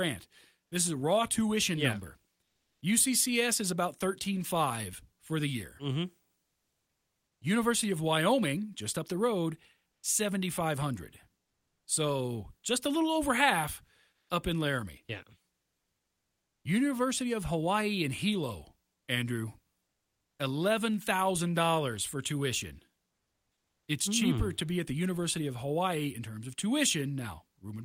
grant. This is a raw tuition yeah. number. UCCS is about thirteen five for the year. Mm-hmm. University of Wyoming, just up the road, seventy five hundred. So just a little over half up in Laramie. Yeah. University of Hawaii in Hilo, Andrew, $11,000 for tuition. It's mm. cheaper to be at the University of Hawaii in terms of tuition. Now, room and